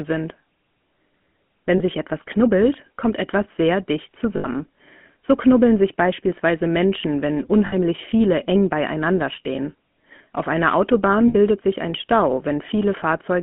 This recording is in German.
sind. Wenn sich etwas knubbelt, kommt etwas sehr dicht zusammen, so knubbeln sich beispielsweise Menschen, wenn unheimlich viele eng beieinander stehen. Auf einer Autobahn sich ein Stau, wenn viele Fahrzeuge